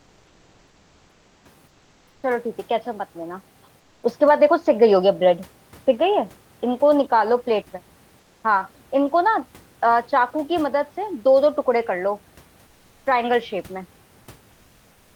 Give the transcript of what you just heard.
चलो ठीक है केचप मत लेना उसके बाद देखो सिक गई होगी ब्रेड सिक गई है इनको निकालो प्लेट में हाँ इनको ना अ, चाकू की मदद से दो दो टुकड़े कर लो ट्रायंगल शेप में